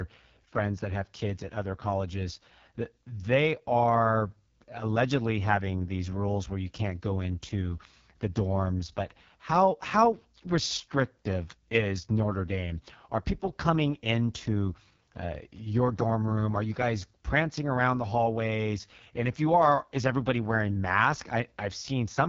friends that have kids at other colleges, they are allegedly having these rules where you can't go into the dorms, but how how restrictive is Notre Dame? Are people coming into uh, your dorm room? Are you guys prancing around the hallways? And if you are, is everybody wearing masks? I, have seen some